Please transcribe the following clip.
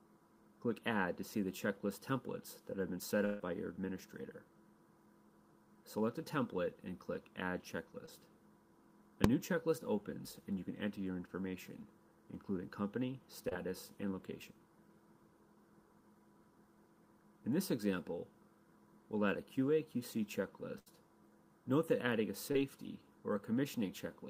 Click Add to see the checklist templates that have been set up by your administrator. Select a template and click Add Checklist. A new checklist opens and you can enter your information, including company, status, and location. In this example, we'll add a QA/QC checklist. Note that adding a safety or a commissioning checklist